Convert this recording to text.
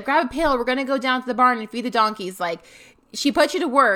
grab a pail, we're going to go down to the barn and feed the donkeys like she put you to work